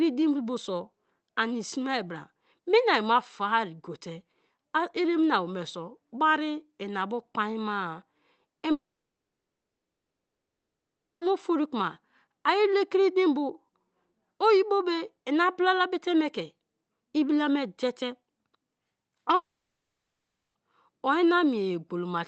dein bo so ani smea bra mina ma fai gote eremna wome so bari ina bu kpain mai, en ani fori k'ma i lekri dei bu oyibo be, en; ablala bite me ke ibila me de te ona mie ye gbolo